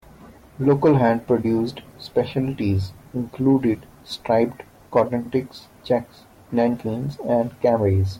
Local hand-produced specialities included striped cotton ticks, checks, Nankeens and Camrays.